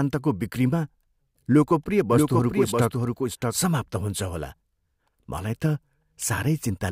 वर्षान्तको बिक्रीमा लोकप्रिय वस्तुहरूको स्टक समाप्त हुन्छ होला। मलाई त साह्रै चिन्ता